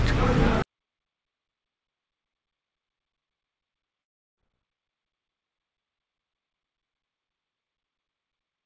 वज्रपात